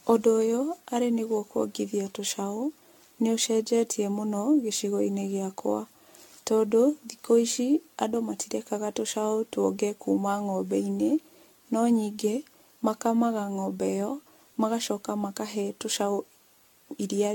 Ũndũ ũyũ arĩ nĩguo kuongithia tũcaũ, nĩũcenjetie mũno gĩcigo-inĩ gĩakwa, tondũ thikũ ici andũ matirekaga tũcaũ twonge kuuma ng'ombe-inĩ, no nyingĩ makamaga ng'ombe ĩyo, magacoka makahe tũcaũ iria